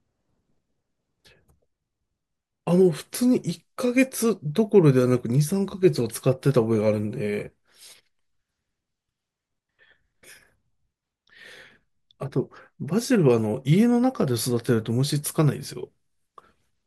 あの、普通に1ヶ月どころではなく2、3ヶ月は使ってた覚えがあるんで、あと、バジルはあの、家の中で育てると虫つかないですよ。